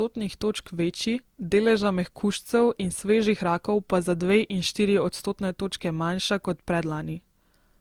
odstotnih točk večji, deleža mehkužcev in svežih rakov pa za dve in štiri odstotne točke manjša kot predlani.